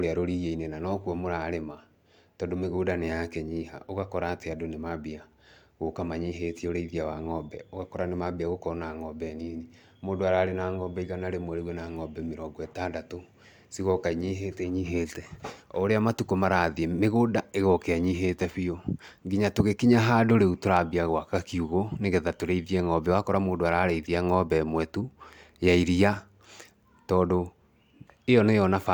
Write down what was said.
rũriya-inĩ na nokuo mũrarĩma, tondũ mĩgũnda nĩ yakĩnyiha, ũgakora atĩ andũ nĩ mambia gũka manyihĩtie ũrĩithia wa ng'ombe, ũgakora nĩ mambia gũkorwo na ng'ombe nini, mũndũ ararĩ na ng'ombe igana rĩmwe rĩu arĩ na ng'ombe mĩrongo ĩtandatũ, cigoka inyihĩte inyihĩte, o ũrĩa matukũ marathiĩ mĩgũnda ĩgoka ĩnyihĩte biũ, nginya tũgĩkinya handũ rĩu tũrambia gwaka kiugũ nĩgetha tũrĩithie ng'ombe, ũgakora mũndũ ararĩithia ng'ombe ĩmwe tu ya iria, tondũ ĩyo nĩyo nabathi